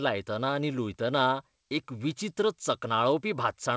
लायतना आनी लुयतनाय एक विचित्र चकनळावपी भातसाण